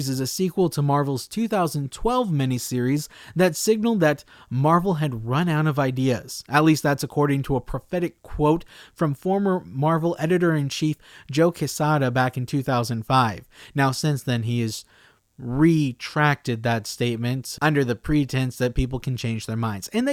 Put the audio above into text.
is a sequel to Marvel's 2012 miniseries that signaled that Marvel had run out of ideas. At least that's according to a prophetic quote from former Marvel editor in chief Joe Quesada back in 2005. Now, since then, he has retracted that statement under the pretense that people can change their minds. And